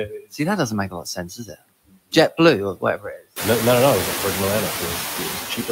It, See, that doesn't make a lot of sense, does it? JetBlue or whatever it is. No, no, no. It was at Virgin Atlantic. It was it was cheaper